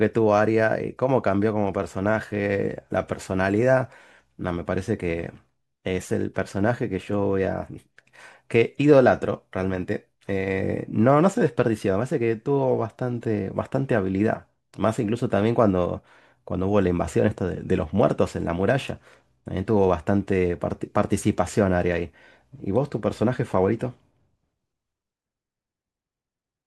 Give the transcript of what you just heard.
que tuvo Aria, eh, cómo cambió como personaje, la personalidad, nada me parece que es el personaje que yo voy a que idolatro realmente, eh, no, no se desperdició. Me parece que tuvo bastante, bastante habilidad. Más incluso también cuando, cuando hubo la invasión esto de, de los muertos en la muralla. También tuvo bastante parti- participación Aria ahí. ¿Y vos, tu personaje favorito?